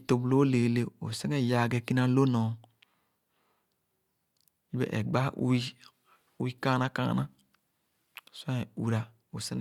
top loo lẽẽle, o siken aaghe kina loh nɔr. Yibe ẽẽ gbaa uwi, uwi kããna kããna. Sor é uwira, õ